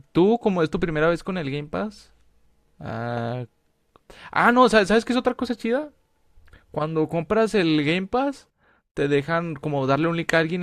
tú, como es tu primera vez con el Game Pass. Ah, ah, no, ¿sabes, ¿sabes qué es otra cosa chida? Cuando compras el Game Pass, te dejan como darle un link a alguien